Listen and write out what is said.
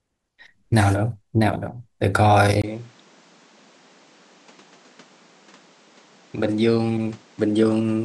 Nào nữa, nào nữa. Để coi Bình Dương, Bình Dương